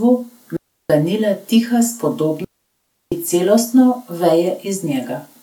ganila tiha spodobnost, celostno veje iz njega.